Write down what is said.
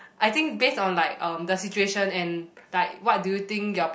I think based on like um the situation and like what do you think your